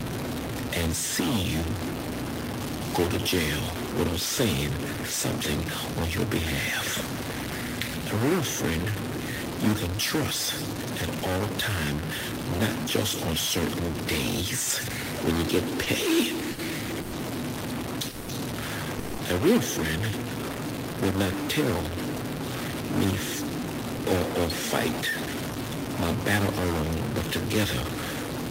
and see you go to jail without saying something on your behalf. A real friend you can trust at all time, not just on certain days when you get paid. A real friend would not tell me f- or, or fight my battle alone, but together